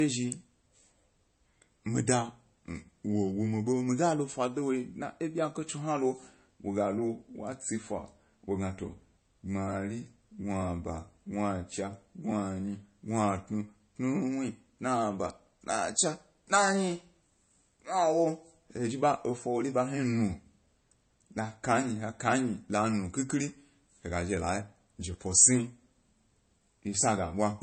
de zhi, mida wow u mi ḃe, miga lo fa dewoyi, dna e ḃenkye tso hna lo, wo ga lo, wa tsi fa, won a to, gbmari, gnaba, gnacha, gnanyi, gnatnu, tnawuwin, tnaba, tnanyi, ynawo, he zhi ḃa efa wori ba hni na la ka nyi la kanyi lanu khikhi i hae ga zhi he la jepo sni, wye sag a ḃwa kpe